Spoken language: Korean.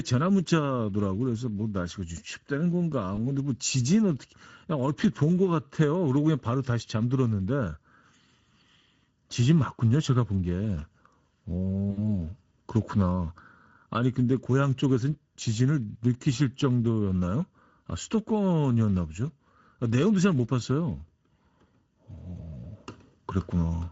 전화 문자더라고 그래서 뭐 날씨가 좀 춥다는 건가 아 근데 뭐 지진 어떻게 그냥 얼핏 본 것 같아요 그러고 그냥 바로 다시 잠들었는데 지진 맞군요 제가 본 게 어 그렇구나 아니 근데 고향 쪽에서는 지진을 느끼실 정도였나요 아 수도권이었나 보죠 아, 내용도 잘 못 봤어요 어 그랬구나